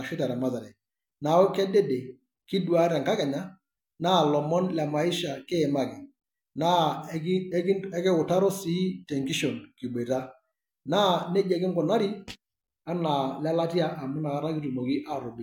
arashu teramatare. Neaku kedede kidua tenkakenya naa ilomon lemaisha kiimaki, naa kiutaro sii tenkishon kibwoita, naa neija kingunari anaa lelatia amu nakata kitumoki atobik